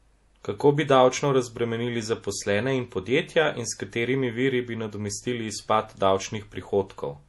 Kako bi davčno razbremenili zaposlene in podjetja in s katerimi viri bi nadomestili izpad davčnih prihodkov?